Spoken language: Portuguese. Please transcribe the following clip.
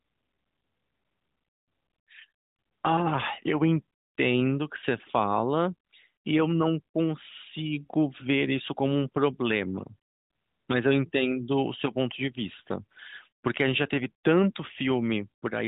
Ah, eu entendo o que você fala e eu não consigo ver isso como um problema. Mas eu entendo o seu ponto de vista. Porque a gente já teve tanto filme por aí